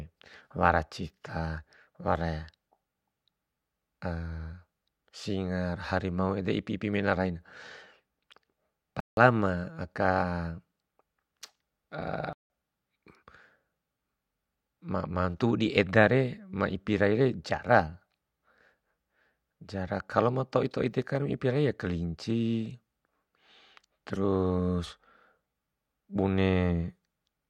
wara cita, wara singa, harimau ede ipi- ipi mena rain. Pala ma aka ma- ma ntuwu di edare ma ipi raire, jara, jara kalo ma toi- toi deka re ma ipi raire, kalinci terus bune